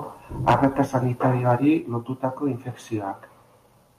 arreta sanitarioari lotutako infekzioak.